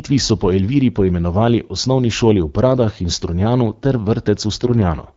so po Elviri poimenovali osnovni šoli v Pradah in Strunjanu ter vrtec v Strunjanu.